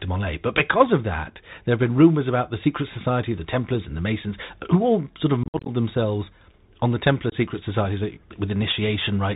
de Molay. But because of that, there have been rumours about the secret society of the Templars and the Masons, who all sort of modelled themselves on the Templar secret societies with initiation rites